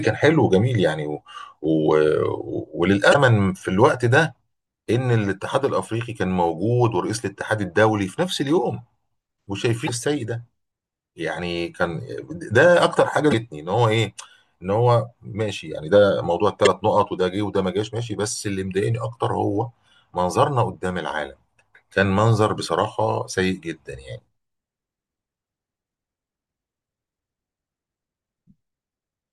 كان حلو وجميل يعني و... و... وللاسف تزامن في الوقت ده ان الاتحاد الافريقي كان موجود ورئيس الاتحاد الدولي في نفس اليوم وشايفين السيء ده يعني كان ده اكتر حاجه ضايقتني ان هو ايه ان هو ماشي يعني ده موضوع الثلاث نقط وده جه وده ما جاش ماشي بس اللي مضايقني اكتر هو منظرنا قدام العالم كان منظر بصراحه سيء جدا يعني